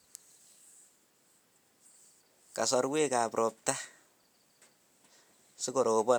kosorwekab robta sikotonon